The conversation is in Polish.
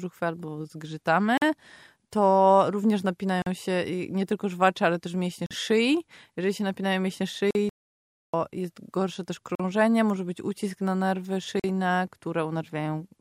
żuchwy albo zgrzytamy, to również napinają się nie tylko żwacze, ale też mięśnie szyi. Jeżeli się napinają mięśnie szyi, jest gorsze też krążenie, może być ucisk na nerwy szyjne, które unerwiają